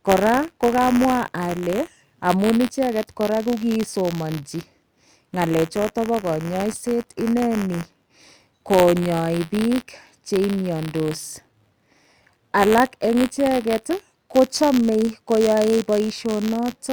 kora kukamwa ale amun icheget kora kokisomonji ng'alechoto bo kanyaiset ineni konyoi biik cheimyondos alak eng' icheget kochomei koyoei boishonoto